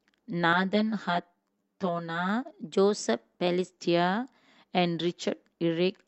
Nathan Hartono Joseph Balestier and Richard Eric